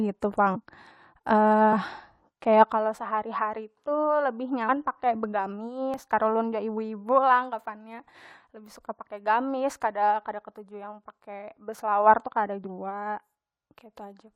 gitu pang kaya kalo sehari- hari tuh lebih nyaman pakai begamis karulun jua ibu- ibu lah anggapan nya lebih suka pakai gamis kada- kada ketuju yang pake beselawar tu kada jua ketu aja